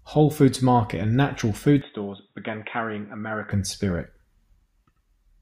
Whole Foods Market and natural food stores began carrying American Spirit.